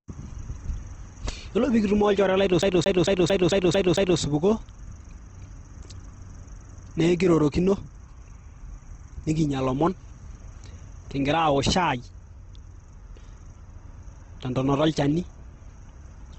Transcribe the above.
Yiolo peekitumo olchore lai tosupuko, neekirorokino nikinyia ilomon kingiraa aaok shaai tentonota olchani